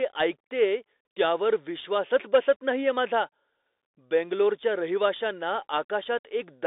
ऐकतेय त्यावर विश्वासच बसत नाहीये माझा! बेंगलोरच्या रहिवाशांना आकाशात एक